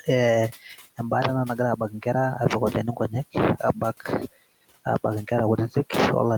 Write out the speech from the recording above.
eh, embaata ena nagirae abak inkera apik olchani inkonyek abak, abak inkera kutitik olarin